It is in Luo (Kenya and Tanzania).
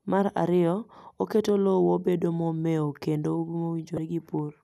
Mar ariyo, oketo lowo bedo momeo kendo mowinjore gi pur